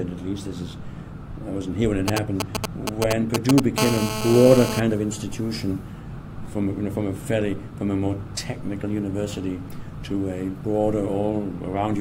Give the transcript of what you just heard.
it at least, this is I wasn't here when it happened. When Purdue became a broader kind of institution, from you know, from a fairly from a more technical university to a broader all around